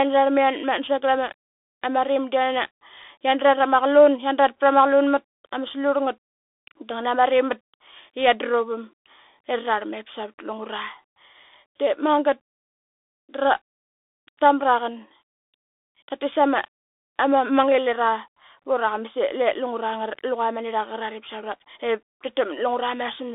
yana rarlma i yana tmatna sagal ama rim da yana rat ama qalun, yan rat prama qalunmat ama slurl ngat da ngana ma rim mat i yandruvam i ra rarlma ip savat lungra. De magat da ramraqan, ratis ama ama ngilira vura qamas ip ip lungra, luqa ma nirlaqa qarat savra ip takmat na lungra ama smas.